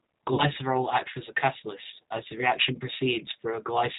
Glycerol acts as a catalyst, as the reaction proceeds through a glyceryl